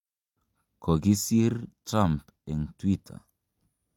Kogisir Trump en Twitter.